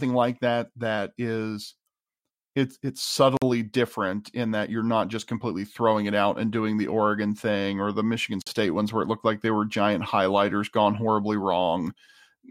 like that that is it's it's subtly different in that you're not just completely throwing it out and doing the Oregon thing or the Michigan State ones where it looked like they were giant highlighters gone horribly wrong.